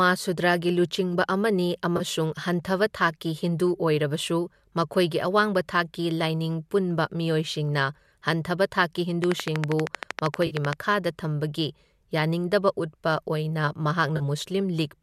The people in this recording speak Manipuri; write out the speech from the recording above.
ꯅꯃꯥꯁꯨꯗ꯭ꯔꯒꯤ ꯂꯨꯆꯤꯡꯕ ꯑꯃꯅꯤ ꯑꯃꯁꯨꯡ ꯍꯟꯊꯕ ꯊꯥꯛꯀꯤ ꯍꯤꯟꯗꯨ ꯑꯣꯏꯔꯕꯁꯨ ꯃꯈꯣꯏꯒꯤ ꯑꯋꯥꯡꯕ ꯊꯥꯛꯀꯤ ꯂꯥꯏꯅꯤꯡ ꯄꯨꯟꯕ ꯃꯤꯑꯣꯏꯁꯤꯡꯅ ꯍꯟꯊꯕ ꯊꯥꯛꯀꯤ ꯍꯤꯟꯗꯨꯁꯤꯡꯕꯨ ꯃꯈꯣꯏꯒꯤ ꯃꯈꯥꯗ ꯊꯝꯕꯒꯤ ꯌꯥꯅꯤꯡꯗꯕ ꯎꯠꯄ ꯑꯣꯏꯅ ꯃꯍꯥꯛꯅ ꯃꯨꯁꯂꯤꯝ ꯂꯤꯒꯄꯨ